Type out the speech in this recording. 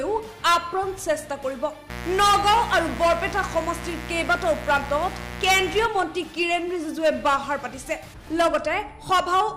আপ্ৰাণ চেষ্টা কৰিব নগাঁও আৰু বৰপেটা সমষ্টিৰ কেইবাটাও প্ৰান্তত কেন্দ্ৰীয় মন্ত্ৰী কিৰেণ ৰিজিজুৱে বাহাৰ পাতিছে লগতে সভাও